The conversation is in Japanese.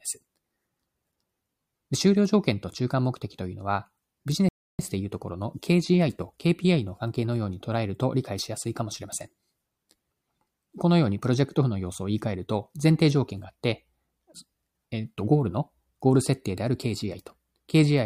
です。終了条件と中間目的というのは、ビジネスでいうところの KGI と KPI の関係のように捉えると理解しやすいかもしれません。このようにプロジェクト負の要素を言い換えると前提条件があって、えっと、ゴールの、ゴール設定である KGI と、KGI